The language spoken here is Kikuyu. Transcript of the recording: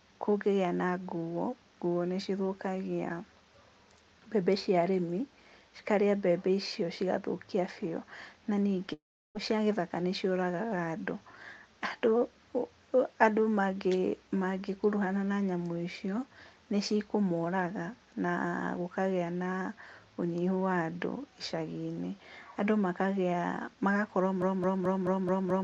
kũngĩgĩa na nguuũ, nguuũ nĩ cithũkagia mbembe cia arĩmi, cikarĩa mbembe icio cigathũkia biũ na ningĩ cia gĩthaka nĩ ciũragaga andũ, andũ mangĩ kuruhana na nyamũ icio nĩ cikũmoraga na gũkagĩa na ũnyihu wa andũ icagiĩ na andũ makagĩa magakorwo wendi